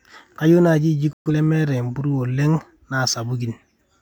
kayieu naaji iljikoi lemeeta empuruo oleng na sapukin